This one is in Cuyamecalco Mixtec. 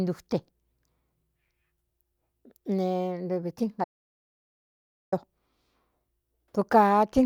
ntute ne tɨvi tsɨ́ɨ n ga o du kātsɨ